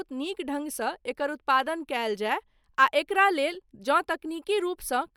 नीक ढ़ङ्गसँ एकर उत्पादन कयल जाय आ एकरा लेल जँ तकनीकी रूपसँ